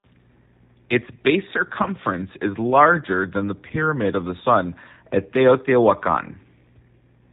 Its base circumference is larger than the Pyramid of the Sun at Teotihuacan.